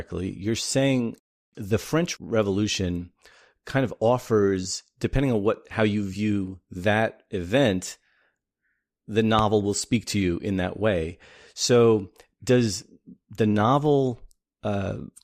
correctly, you're saying the French Revolution kind of offers, depending on what how you view that event, the novel will speak to you in that way. So does the novel uh,